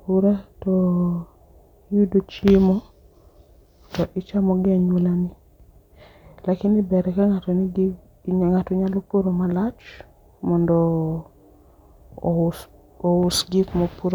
apuro to iyudo chiemo to ichamo gi anyuola ni. Lakini ber ka ng'ato nigi, ng'ato nyalo puro malach mondo ous, ous gik ma opurogo